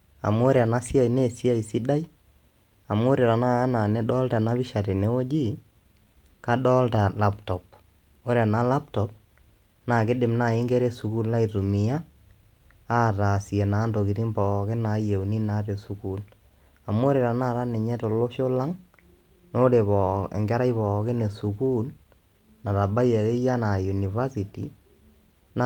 amu ore ena siai naa esiai sidai amu ore tenakata naa enidoolta ena picha tene wueji, kadolta laptop. Ore ena laptop, naake idim nai nkera e sukuul aitumia ataasie naa ntokitin pookin nayeuni naa te sukuul amu ore tenakata ninye tolosho lang' naa ore pooki enkerai pookin e sukuul natabayie akeyie enaa university, naa